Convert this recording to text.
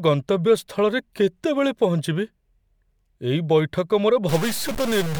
ଗନ୍ତବ୍ୟ ସ୍ଥଳରେ କେତେବେଳେ ପହଞ୍ଚିବି? ଏଇ ବୈଠକ ମୋର ଭବିଷ୍ୟତ ନିର୍ଦ୍ଧାରଣ